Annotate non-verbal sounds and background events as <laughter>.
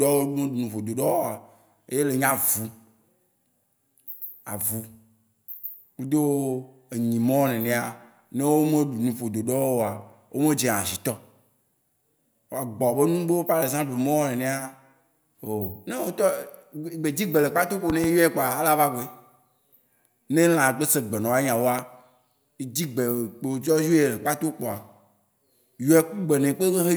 ɖɔ wó, wo me ɖu nu ƒodo ɖɔ wó owa, eye le nyi avu, avu kudo enyĩ mawó nenea, ne wó me ɖu nu ƒodo ɖɔ wó owa, wò me dzea si tɔ oo. Vɔa egbɔ be nuɖewo par exemple mao nenea, oo ne wò ŋutɔ <hesitation> gbe dzi gbe le kpa to kpo ne eyɔe kpɔa ela va ɖue. Ne elã gbe se egbe nawo nyanya wóa, edzi gbe kpo tsɔ yɔe le kpa to kpoa, yɔe, gbe ne yi gbe xe